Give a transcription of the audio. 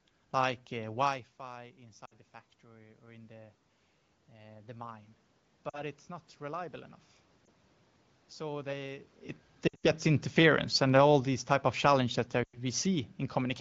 like uh, Wi-Fi inside the factory or in the uh, the mine, but it's not reliable enough. So they it, it gets interference and all these type of challenges that we see in